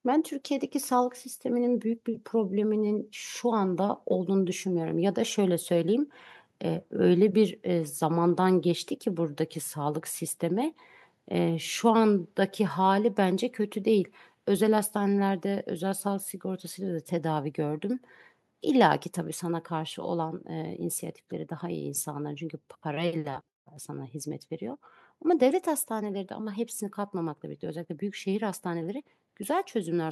Ben Türkiye'deki sağlık sisteminin büyük bir probleminin şu anda olduğunu düşünmüyorum. Ya da şöyle söyleyeyim, e, öyle bir e, zamandan geçti ki buradaki sağlık sistemi e, şu andaki hali bence kötü değil. Özel hastanelerde özel sağlık sigortasıyla da tedavi gördüm. İlla ki tabii sana karşı olan e, inisiyatifleri daha iyi insanlar çünkü parayla sana hizmet veriyor. Ama devlet hastaneleri de ama hepsini katmamakla birlikte özellikle büyük şehir hastaneleri güzel çözümler